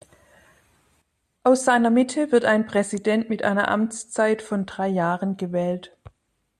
Aus seiner Mitte wird ein Präsident mit einer Amtszeit von drei Jahren gewählt.